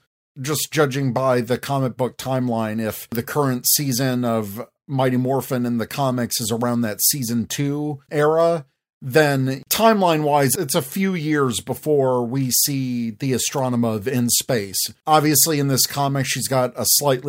Just judging by the comic book timeline, if the current season of Mighty Morphin in the comics is around that season two era, then timeline wise, it's a few years before we see the Astronema in space. Obviously, in this comic, she's got a slightly